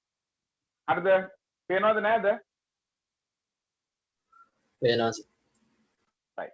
හරිද පේනවද නැද්ද පේනවා